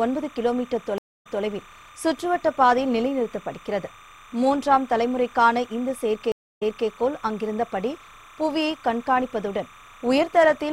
ஒன்பது கிலோமீட்டர் தொலைவில் சுற்றுவட்ட பாதையில் நிலைநிறுத்தப்படுகிறது மூன்றாம் தலைமுறைக்கான இந்த செயற்கைக்கோள் அங்கிருந்தபடி புவியை கண்காணிப்பதுடன் உயர்தரத்தில்